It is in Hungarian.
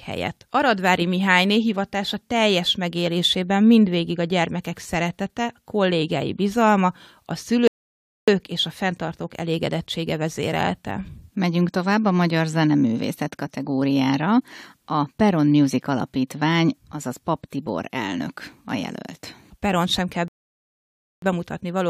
helyet. Aradvári Mihályné hivatása teljes megélésében mindvégig a gyermekek szeretete, kollégái bizalma, a szülők és a fenntartók elégedettsége vezérelte. Megyünk tovább a magyar zeneművészet kategóriára. A Peron Music Alapítvány, azaz Pap Tibor elnök a jelölt peron sem kell bemutatni